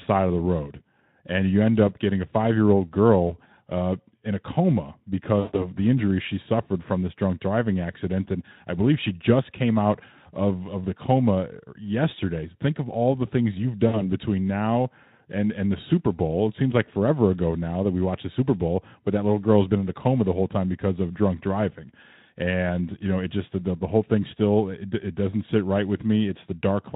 side of the road, and you end up getting a five year old girl uh, in a coma because the injuries she suffered from this drunk driving accident. And I believe she just came out of, of the coma yesterday. Think of all the things you've done between now and and the Super Bowl. It seems like forever ago now that we watched the Super Bowl, but that little girl's been in a coma the whole time because of drunk driving. And you know, it just the, the whole thing still it, it doesn't sit right with me. It's the dark